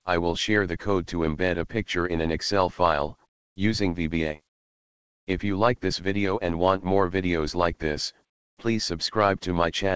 I will share the code to embed a picture in an Excel file, using VBA. If you like this video and want more videos like this, please subscribe to my channel.